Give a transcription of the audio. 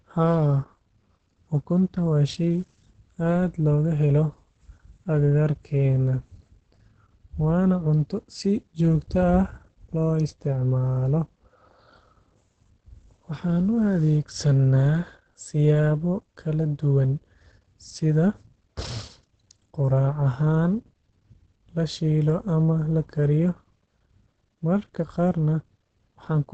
Haa, ukunta waa shay aad looga helo agagaaggeenna waana cunto si joogto ah loo isticmaalo. Waxaan u adeegsanaa siyaabo kala duwan sida quraac ahaan la shiilo ama la kariyo, mararka qaarna waxaan ku